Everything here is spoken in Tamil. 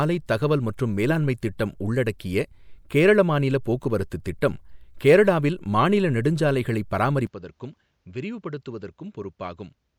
தகவல் மற்றும் மேலாண்மைத் திட்டம் உள்ளடக்கிய கேரள மாநில போக்குவரத்துத் திட்டம், கேரளாவில் மாநில நெடுஞ்சாலைகளைப் பராமரிப்பதற்கும் விரிவுபடுத்துவதற்கும் பொறுப்பாகும்.